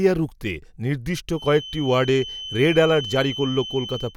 রুখতে, নির্দিষ্ট কয়েকটি ওয়ার্ডে রেড, অ্যালার্ট, জারি করল কলকাতা